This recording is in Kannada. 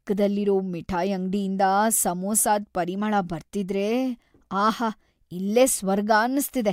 ಪಕ್ದಲ್ಲಿರೋ ಮಿಠಾಯ್ ಅಂಗ್ಡಿಯಿಂದ ಸಮೋಸಾದ್ ಪರಿಮಳ ಬರ್ತಿದ್ರೆ.. ಆಹಾ.. ಇಲ್ಲೇ ಸ್ವರ್ಗ ಅನ್ಸ್ತಿದೆ.